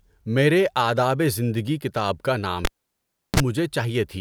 میرے آدابِ زندگی کتاب کا نام مجھے چاہیے تھی۔